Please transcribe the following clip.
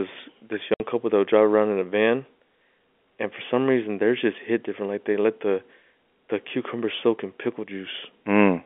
this this young couple that would drive around in a van. And for some reason theirs just hit different. Like they let the the cucumber soak in pickle juice. Mm.